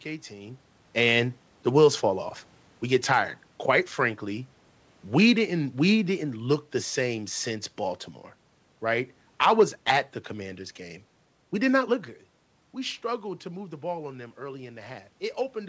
18, and the wheels fall off. We get tired. Quite frankly, we didn't we didn't look the same since Baltimore, right? I was at the Commanders game. We did not look good. We struggled to move the ball on them early in the half. It opened